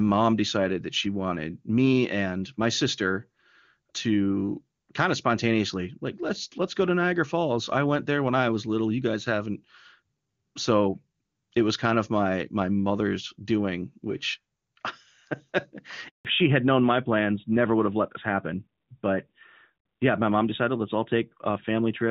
mom decided that she wanted me and my sister to kind of spontaneously like let's let's go to Niagara Falls. I went there when I was little. You guys haven't. So it was kind of my my mother's doing, which she had known my plans, never would have let this happen. But yeah, my mom decided let's all take a family trip